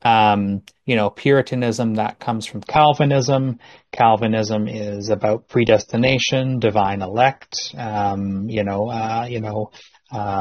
um, you know, Puritanism that comes from Calvinism. Calvinism is about predestination, divine elect, um, you know, uh, you know, uh,